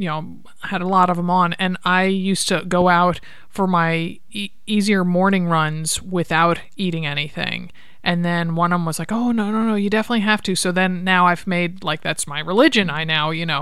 you know, had a lot of them on, and I used to go out for my e- easier morning runs without eating anything. And then one of them was like, "Oh no, no, no! You definitely have to." So then now I've made like that's my religion. I now you know